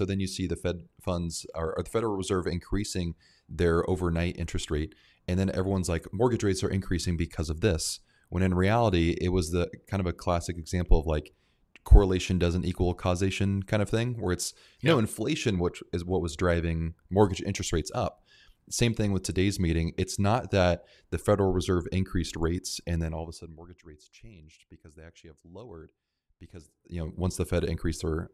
then you see the Fed funds or, or the Federal Reserve increasing their overnight interest rate, and then everyone's like, mortgage rates are increasing because of this. When in reality, it was the kind of a classic example of like correlation doesn't equal causation kind of thing, where it's no inflation, which is what was driving mortgage interest rates up same thing with today's meeting. It's not that the Federal Reserve increased rates and then all of a sudden mortgage rates changed because they actually have lowered because you know once the Fed increased their